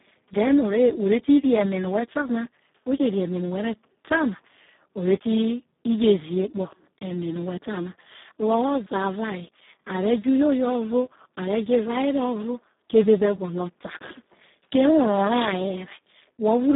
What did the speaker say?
o reti rri eme no who ta na o ve ti se omarie woho oza.